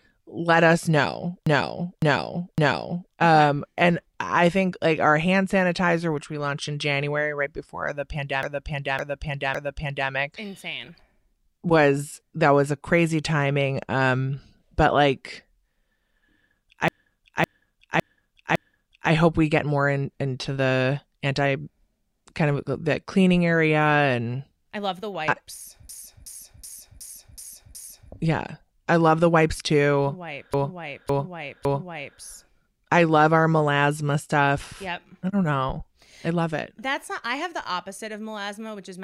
let us know. Um and I think like our hand sanitizer which we launched in January right before the pandemic. Insane. Was that was a crazy timing um but like I hope we get more in, into the anti kind of that cleaning area and I love the wipes. I, yeah. I love the wipes too. The wipes. I love our melasma stuff. Yep. I don't know. I love it. That's not I have the opposite of melasma, which is my